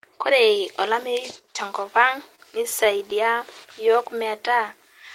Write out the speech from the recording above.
Ore olameyu tenko ang neisaidia iyiok metaa